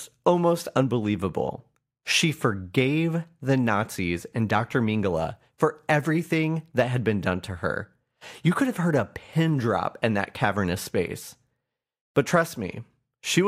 almost unbelievable. She forgave the Nazis and Dr. Mengele for everything that had been done to her. You could have heard a pin drop in that cavernous space. But trust me, she